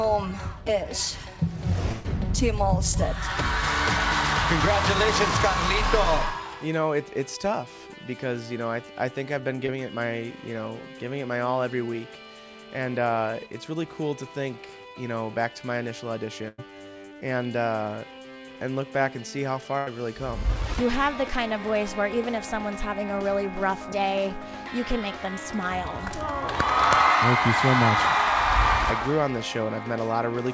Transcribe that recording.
home is Tim Olstad. Congratulations, Carlito. You know, it, it's tough because, you know, I, th I think I've been giving it my, you know, giving it my all every week. And uh, it's really cool to think, you know, back to my initial audition and, uh, and look back and see how far I've really come. You have the kind of voice where even if someone's having a really rough day, you can make them smile. Thank you so much. I grew on this show and I've met a lot of really